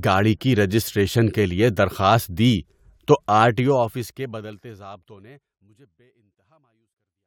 گاڑی کی رجسٹریشن کے لیے درخواست دی تو آر ٹی او آفس کے بدلتے ضابطوں نے مجھے بے انتہا مایوس کر دیا۔